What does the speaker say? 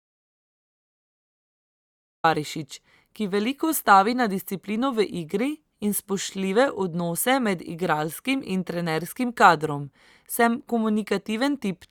Barišić, ki veliko stavi na disciplino v igri in spoštljive odnose med igralskim in trenerskim kadrom: "Sem komunikativen tip